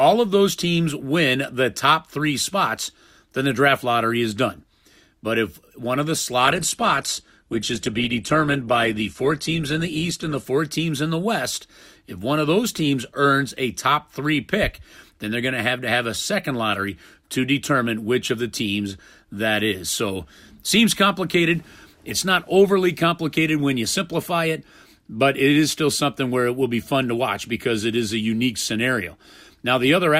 all of those teams win the top three spots, then the draft lottery is done. But if one of the slotted spots, which is to be determined by the four teams in the East and the four teams in the West, if one of those teams earns a top three pick, then they're going to have to have a second lottery to determine which of the teams that is. So, seems complicated. It's not overly complicated when you simplify it, but it is still something where it will be fun to watch because it is a unique scenario. Now, the other